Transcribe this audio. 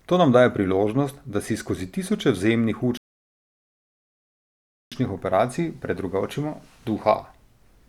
To nam daje priložnost, da si skozi tisoče vzajemnih učnih operacij predrugačimo duha.